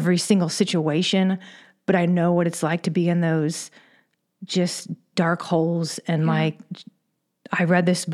every single situation, but I know what it's like to be in those just dark holes. And yeah. like, I read this